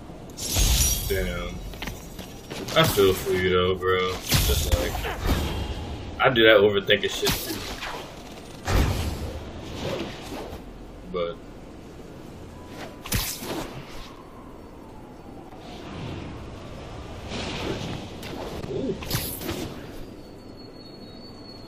Damn. I feel for you though, bro. Just like I do that overthinking shit. Too. But